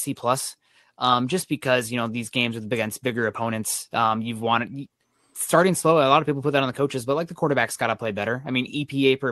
C plus, um, just because you know these games with against bigger opponents, um, you've wanted starting slow. A lot of people put that on the coaches, but like the quarterbacks got to play better. I mean, EPA uh, per